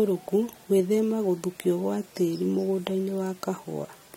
gũikũrũku gwĩthema gũthukio gwa tĩri mũgũndainĩ wa kahũa